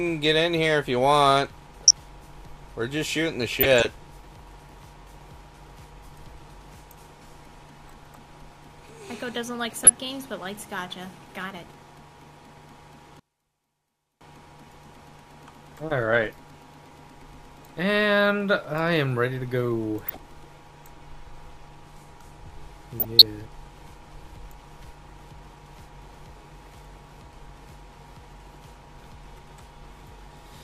can get in here if you want. We're just shooting the shit. Echo doesn't like sub games, but likes gotcha. Got it. Alright. And I am ready to go. Yeah.